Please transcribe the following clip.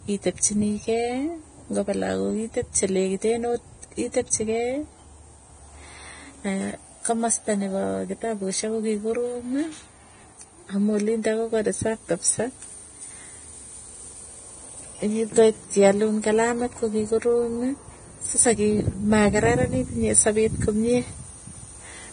itepchinikei ngopa lagook itep chelekiten ot itepchikei komasta nepoo kitapusyek kokii koroomi, amuu olindok ko reserve kapsa initkoit kealun kalamit kokii koroomi sasa kii makararanit inye sapet komie